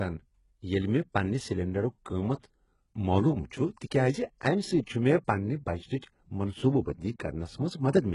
گژھان ییٚلہ مےٚ پننہ سلنڈرُک قیمت معلوم چھ تکیاز امہ سۭتۍ چھ مےٚ پننہ بجٹٕچ منصوبہٕ بندی کرنس منز مدد